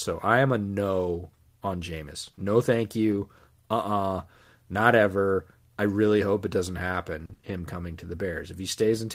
So I am a no on Jameis. No thank you. Uh uh-uh, uh Not ever. I really hope it doesn't happen, him coming to the Bears. If he stays in